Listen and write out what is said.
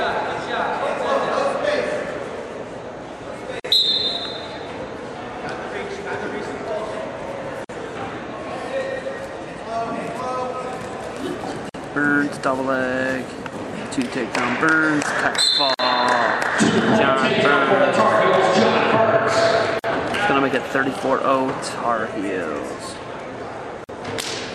Burns double leg to take down Burns. Touch fall. John Burns. It's going to make it 34-0 Tar Heels.